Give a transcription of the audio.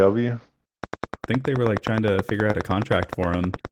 I think they were like trying to figure out a contract for him. Uh,